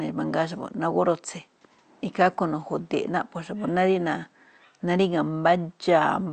mangaa xa̱bo̱ naguwá rotse̱, ikhaa rúꞌkhue̱n nu̱xu̱de̱e̱ꞌ naꞌpho̱ xa̱bo̱ ná rí naríga̱ mbá ndxa̱a̱,